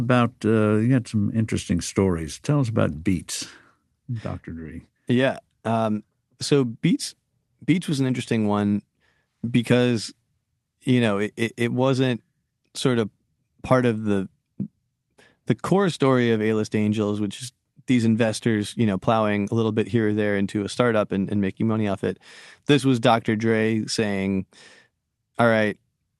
about uh, you had some interesting stories. Tell us about Beats. Dr. Dre. Yeah. Um, so Beats Beats was an interesting one because you know it, it wasn't sort of part of the the core story of A-list Angels, which is these investors, you know, plowing a little bit here or there into a startup and, and making money off it. This was Dr. Dre saying, All right,